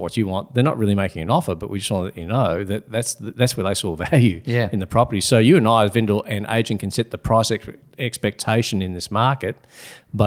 what you want. They're not really making an offer, but we just want to let you know that that's that's where they saw value yeah. in the property. So you and I, as vendor and agent, can set the price ex- expectation in this market, but